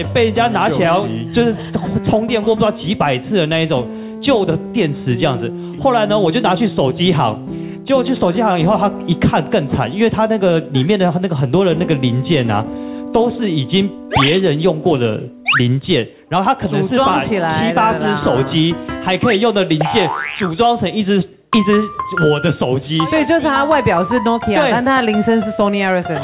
被人家拿起来 就是充电过不知道几百次的那一种旧的电池这样子。后来呢，我就拿去手机行，结果去手机行以后，他一看更惨，因为他那个里面的那个很多的那个零件啊，都是已经别人用过的零件。然后他可能是把七八只手机还可以用的零件组装成一只一只我的手机，所以就是它外表是 Nokia，但它的铃声是 Sony Ericsson。